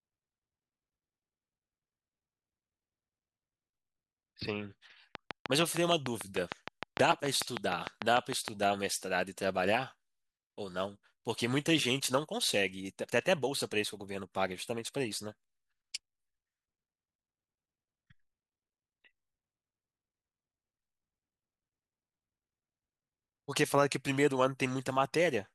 Sim. Mas eu tenho uma dúvida. Dá para estudar? Dá para estudar o mestrado e trabalhar ou não? Porque muita gente não consegue. E Tem até bolsa para isso que o governo paga, justamente para isso, né? Porque falaram que o primeiro ano tem muita matéria